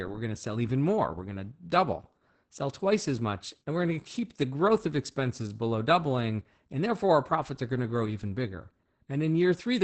we're going to sell even more. We're going to double, sell twice as much, and we're going to keep the growth of expenses below doubling, and therefore our profits are going to grow even bigger. And in year three, they're